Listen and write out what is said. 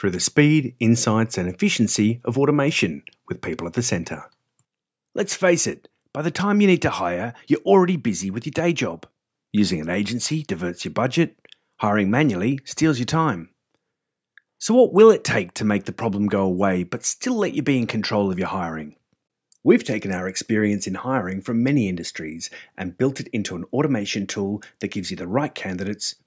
through the speed, insights, and efficiency of automation with people at the centre. Let's face it, by the time you need to hire, you're already busy with your day job. Using an agency diverts your budget, hiring manually steals your time. So, what will it take to make the problem go away but still let you be in control of your hiring? We've taken our experience in hiring from many industries and built it into an automation tool that gives you the right candidates